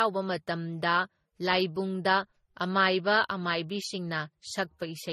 ꯍꯔꯥꯎꯕ ꯃꯇꯝꯗ ꯂꯥꯏꯕꯨꯡꯗ ꯑꯃꯥꯏꯕ ꯑꯃꯥꯏꯕꯤꯁꯤꯡꯅ ꯁꯛꯄ